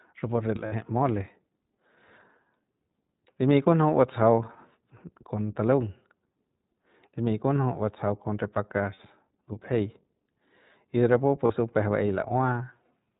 rapu re l'eje mole limi kunju batsajau kon talung limmi kunju batsajau kon re pakas ngupejei y de rapu pus bupeje re vaey la'ua